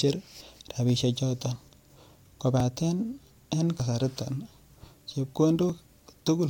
rabishek choton, kobateen en kasariton chepkondook tugul